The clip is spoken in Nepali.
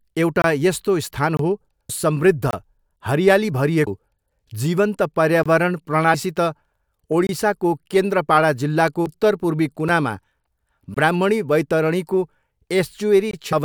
एउटा यस्तो स्थान हो समृद्ध, हरियाली भरिएको, जीवन्त पर्यावरण प्रणालीसित ओडिसाको केन्द्रपाडा जिल्लाको उत्तरपूर्वी कुनामा ब्राह्मणी बैतरणीको एस्चुएरी क्षेत्रमा